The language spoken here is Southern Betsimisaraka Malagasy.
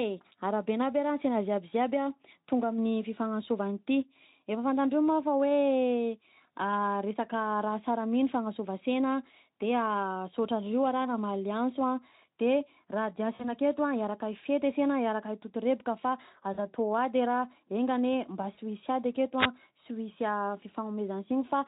_x000D_ Arabaina aby e raha ansena ziaby ziaby tonga amin'ny fifagnansovana ty efa fantandreo moa fa hoe resaka raha sara mi nifanansovansena, de saotra reo a raha namaly anso de raha diansena aketo hiaraka hifety ansena hiaraka hototorebika fa aza atao ady e raha, enga anie mba sy hoisy ady aketo sy hoisy fifanomezansiny fa